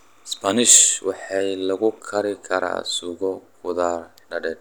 Spinachi waxaa lagu kari karaa suugo khudradeed.